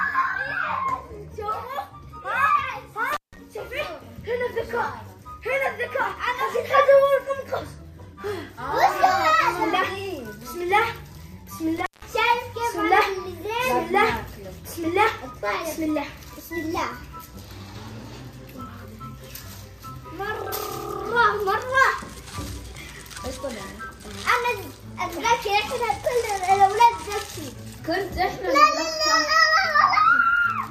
انا اذاكر احنا كل الاولاد ذكي كنت احنا